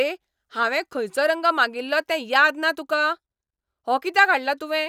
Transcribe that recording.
हांवें खंयचो रंग मागिल्लो तें याद ना तुका? हो कित्याक हाडला तुवें